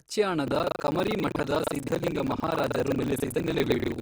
ಲಚ್ಯಾಣದ ಕಮರಿಮಠದ ಸಿದ್ಧಲಿಂಗ ಮಹಾರಾಜರು ನೆಲೆಸಿದ ನೆಲೆವೀಡು.